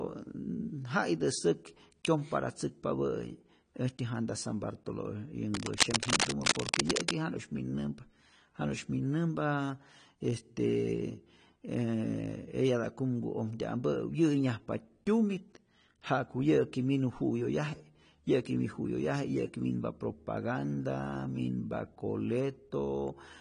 nnn- ja itä säk kyomparatzäkpapä' äjtyä janta san bartolo' syänhji'nhtumä, por que yä'ki janu'sh min'nämpa, janu'sh min'nämpa, est ee eyata'p kumku'ojmtya'mpä'i wyä'nyajpa tyumit ja'ku yä'ki minu ju'yoyaje, yä'ki mi ju'yoyaje, yä'ki minpa propaganda, minpa coleto,